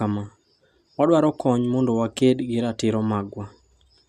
kama: “Wadwaro kony mondo waked gi ratiro magwa.”